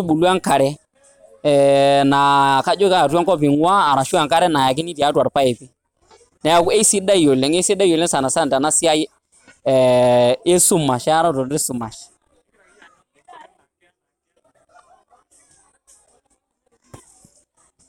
aitubulu enkare. Na kajo kaatua enkop ing'ua, arashu enkare nayakini tiatua orpaip. Neeku aisidai oleng. Aisidai oleng' sanasana tena siai esumash, eararoto esumash.